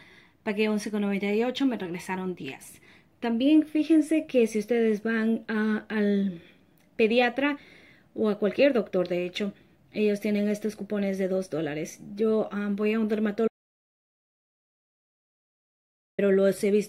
Pagué 11,98, me regresaron 10. También fíjense que si ustedes van a, al pediatra o a cualquier doctor, de hecho, ellos tienen estos cupones de 2 dólares. Yo ah, voy a un dermatólogo pero los he